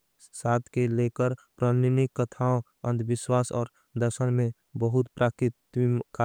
साथ के लेकर प्राणिनिक कथाओं अन्धविश्वास और दर्शन में। बहुत प्राकित त्विमकात्मक